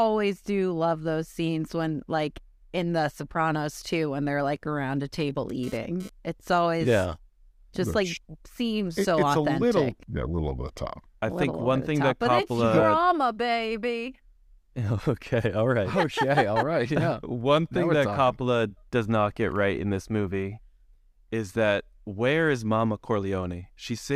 always do love those scenes when like in the Sopranos too when they're like around a table eating. It's always yeah. just like seems so it's authentic. A little, yeah, a little over the top. I think one thing top, that Coppola but it's drama, baby. Okay, all right. Okay, oh, all right. Yeah. One thing that talking. Coppola does not get right in this movie is that where is Mama Corleone? She